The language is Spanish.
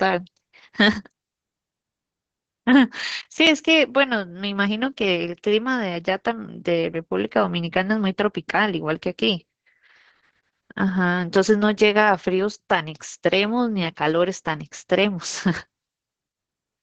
Sí, es que, bueno, me imagino que el clima de allá, tam- de República Dominicana, es muy tropical, igual que aquí. Ajá, entonces no llega a fríos tan extremos ni a calores tan extremos.